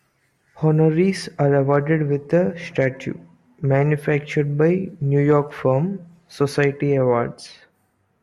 Honorees are awarded with a statue, manufactured by New York firm, Society Awards.